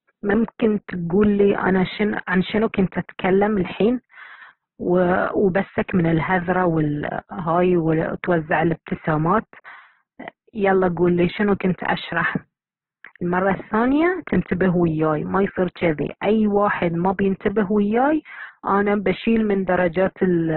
ممكن تقولي انا شنو عن شنو كنت أتكلم الحين وبسك من الهذرة والهاي وتوزع الابتسامات يلا قولي شنو كنت أشرح المرة الثانية تنتبه إياي ما يصير جذي أي واحد ما بينتبه وياي أنا بشيل من درجات